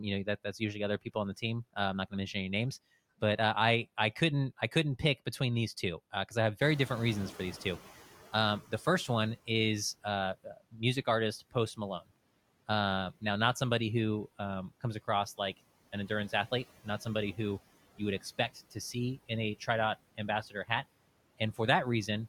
you know that that's usually other people on the team. Uh, I'm not going to mention any names, but uh, I I couldn't I couldn't pick between these two because uh, I have very different reasons for these two. Um, the first one is uh, uh, music artist Post Malone. now, not somebody who um, comes across like an endurance athlete, not somebody who you would expect to see in a Tridot ambassador hat, and for that reason,